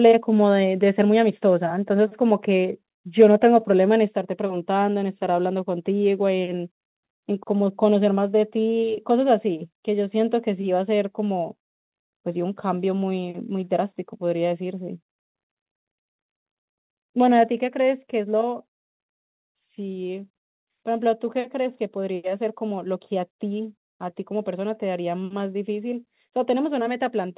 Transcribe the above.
como de, de ser muy amistosa, entonces como que yo no tengo problema en estarte preguntando, en estar hablando contigo, en en como conocer más de ti, cosas así, que yo siento que sí va a ser como, pues sí, un cambio muy, muy drástico, podría decirse. Bueno, ¿a ti qué crees que es lo, sí, por ejemplo, tú qué crees que podría ser como lo que a ti, a ti como persona te daría más difícil? O sea, tenemos una meta